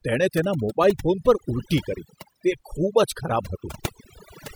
તેણે તેના mobile phone પર ઉલટી કરી. તે ખૂબ જ ખરાબ હતું.